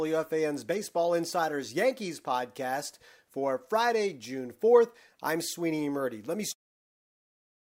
WFAN's Baseball Insiders Yankees podcast for Friday, June 4th. I'm Sweeny Murti. Let me start by, first of all,